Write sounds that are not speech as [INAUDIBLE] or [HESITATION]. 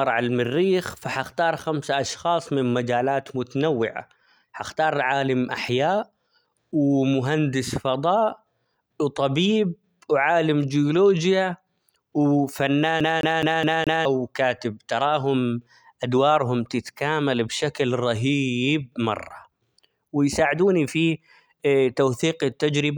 عالمريخ ،فهختار خمسة أشخاص من مجالات متنوعة ،هختار عالم أحياء ،ومهندس فضاء ،وطبيب ،وعالم جيولوجيا ،وفنان ،أو كاتب تراهم أدوارهم تتكامل بشكل رهيب مرة ، ويساعدوني في [HESITATION] توثيق التجربة